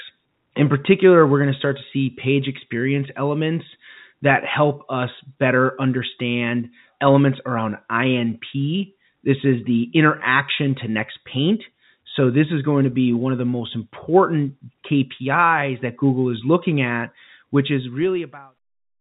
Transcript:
In particular, we're going to start to see page experience elements that help us better understand elements around INP. This is the interaction to next paint. So, this is going to be one of the most important KPIs that Google is looking at, which is really about the